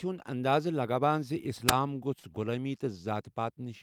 ہُنٛد اندازٕ لگاوان زِ اسلام گوٚژھ غۄلٲمی تہٕ ذات پات نِش